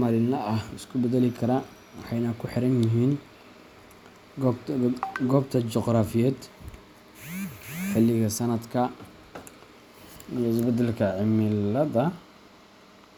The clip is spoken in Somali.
maalinle ah isu beddeli kara waxayna ku xiran yihiin goobta juqraafiyeed, xilliga sanadka, iyo isbeddelka cimilada